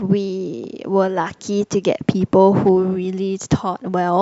we were lucky to get people who really taught well